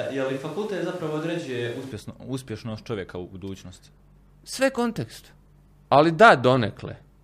je li fakultet zapravo određuje uspješnost čovjeka u budućnosti? Sve kontekst. Ali da, donekle.